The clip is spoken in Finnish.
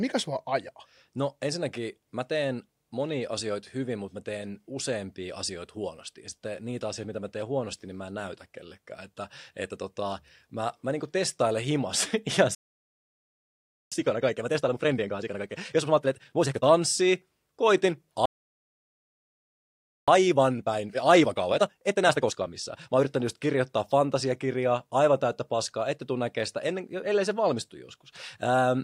mikä sua ajaa? No ensinnäkin mä teen moni asioita hyvin, mutta mä teen useampia asioita huonosti. Ja sitten niitä asioita, mitä mä teen huonosti, niin mä en näytä kellekään. Että, että tota, mä, mä niinku testailen himas ihan sikana kaikkea. Mä testailen mun friendien kanssa sikana kaikkea. Jos mä ajattelen, että voisi ehkä tanssia, koitin aivan päin, aivan kauheita ette näe sitä koskaan missään. Mä oon yrittänyt just kirjoittaa fantasiakirjaa, aivan täyttä paskaa, ette tuu näkee sitä, ennen, ellei se valmistu joskus. Ähm,